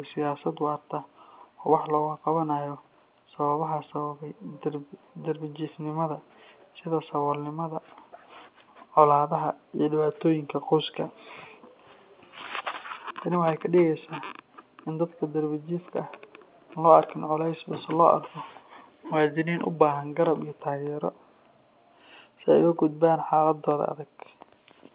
siyaasad waarta oo wax looga qabanayo sababaha sababay darbi jiifnimada sida saboolnimada, colaadaha iyo dhibaatooyinka qoyska. Tani waxay ka dhigeysaa in dadka darbi jiifka ah aan loo arkin culays balse loo arko muwaadiniin u baahan garab iyo taageero si ay uga gudbaan xaaladooda adag.